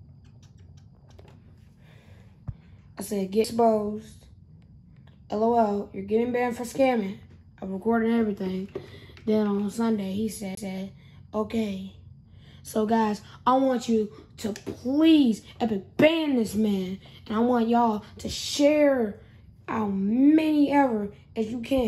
I said, get exposed. LOL, you're getting banned for scamming. I'm recording everything. Then on Sunday, he said, okay. So guys, I want you to please epic ban this man. And I want y'all to share how many ever as you can.